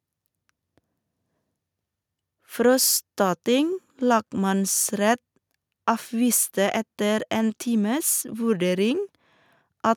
Frostating lagmannsrett avviste etter en times vurdering